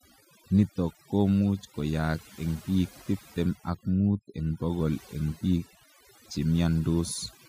Nitok komuuch koyaak eng piik tiptem ak muut eng pokol eng piik chemiandos.